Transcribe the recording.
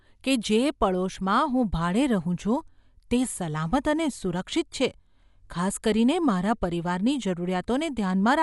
કે જે પડોશમાં હું ભાડે રહું છું તે સલામત અને સુરક્ષિત છે, ખાસ કરીને મારા પરિવારની જરૂરિયાતોને ધ્યાનમાં